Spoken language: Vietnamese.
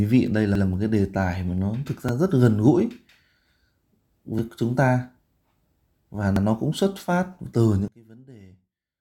quý vị đây là một cái đề tài mà nó thực ra rất gần gũi với chúng ta và nó cũng xuất phát từ những cái vấn đề